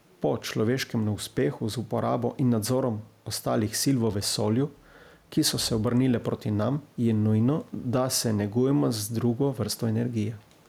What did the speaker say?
Po človeškem neuspehu z uporabo in nadzorom ostalih sil v vesolju, ki so se obrnile proti nam, je nujno, da se negujemo z drugo vrsto energije ...